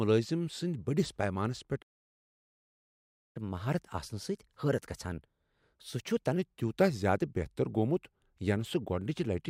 ملٲزم سٕنٛد بٔڑس پیمانس پیٹھ مہارت آسنہٕ سۭتہِ حٲرت گژھان، سٗہ چھٗ تنہٕ تیوٗتاہ زیادٕ بہتر گوٚمت، ینہٕ سٗہ گۄڑنچہ لٹہ